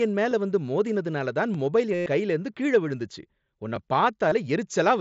என் மேல வந்து மோதினதுனால தான் மொபைல் கைலேந்து கீழ விழுந்துச்சு, உன்ன பாத்தாலே எரிச்சலா